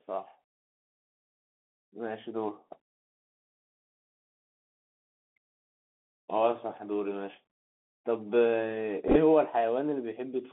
صح ماشي دور اه صح دوري ماشي طب آه، ايه هو الحيوان اللي بيحب يتفرج